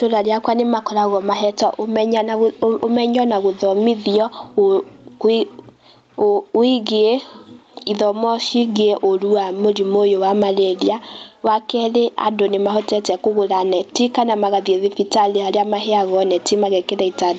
itũra rĩakwa nĩ makoragwo mehetwo ũmenyo na gũthomithio wĩgie, ithomo ciĩgie ũũru wa mũrimũ ũyũ wa marĩria. Wa kerĩ andũ nĩ mahotete kũgũra neti kana magathiĩ thibitarĩ harĩa maheagwo neti magekĩra itanda-inĩ